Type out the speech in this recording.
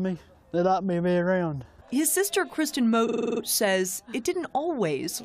me. They like me to be around. His sister, Kristen Moat, says it didn't always